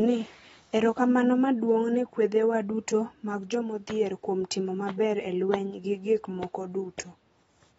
ni, erokamano maduong’ ne kwedhewa duto mag jomodhier kuom timo maber e lweny gi gik moko duto.